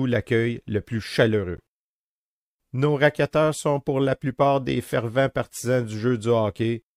l'accueil le plus chaleureux. Nos raqueteurs sont pour la plupart des fervents partisans du jeu du hockey